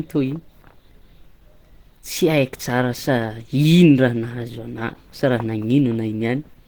tô i, tsy aiko tsara asa ino raha nahazo ana sa raha nanino ana io niany.